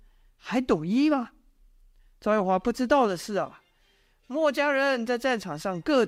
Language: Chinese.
还懂医吗？”赵月华不知道的是啊，墨家人在战场上各